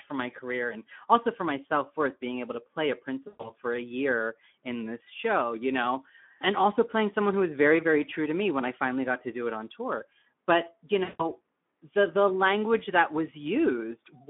for my career and also for my self-worth being able to play a principal for a year in this show you know and also playing someone who was very very true to me when i finally got to do it on tour but you know the the language that was used